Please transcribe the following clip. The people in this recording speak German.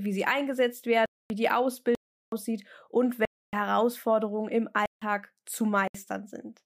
wie sie eingesetzt werden, wie die Ausbildung aussieht und Herausforderungen im Alltag zu meistern sind.